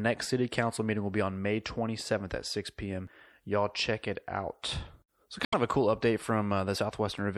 next city council meeting will be on May 27th at 6 p.m. Y'all check it out. So, kind of a cool update from uh, the Southwestern